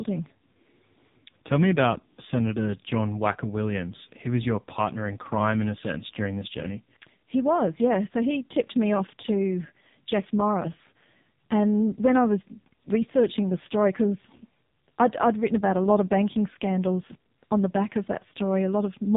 building. Tell me about Senator John Wacka Williams. He was your partner in crime, in a sense, during this journey. He was, yeah. So he tipped me off to Jeff Morris. And when I was researching the story, because I'd, I'd written about a lot of banking scandals on the back of that story, a lot of more